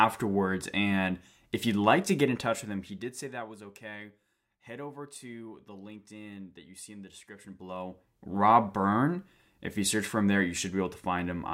afterwards, and if you'd like to get in touch with him, he did say that was okay. Head over to the LinkedIn that you see in the description below, Rob Byrne. If you search for him there, you should be able to find him